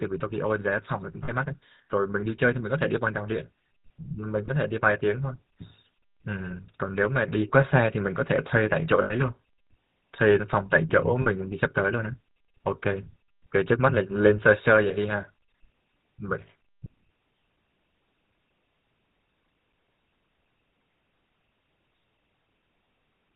tại vì Tokyo giá phòng nó cũng hơi mắc ấy. Rồi mình đi chơi thì mình có thể đi bằng tàu điện mình có thể đi vài tiếng thôi ừ. Còn nếu mà đi quá xa thì mình có thể thuê tại chỗ luôn thuê phòng tại chỗ mình đi sắp tới luôn ấy. Ok cái trước mắt là lên sơ sơ vậy đi ha mình